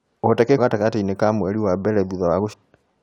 Ũhotekeku gatagatĩ inĩ ka mweri wa mbere thutha wa